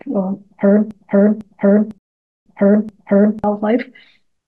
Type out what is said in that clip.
uh, her adult life,